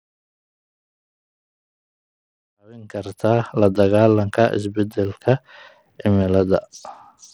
Teknoolojiyada casriga ah waxay caawin kartaa la dagaallanka isbedelka cimilada.